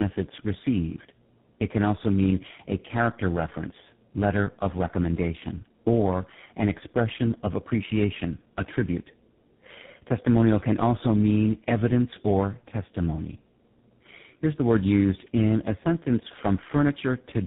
benefits received. It can also mean a character reference, letter of recommendation, or an expression of appreciation, a tribute. Testimonial can also mean evidence or testimony. Here's the word used in a sentence from Furniture